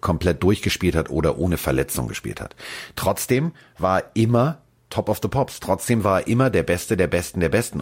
komplett durchgespielt hat oder ohne Verletzung gespielt hat. Trotzdem war er immer Top of the Pops. Trotzdem war er immer der Beste der Besten der Besten.